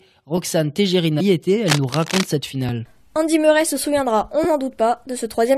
Roxane Tegerina y était, elle nous raconte cette finale. Andy Murray se souviendra, on n'en doute pas, de ce troisième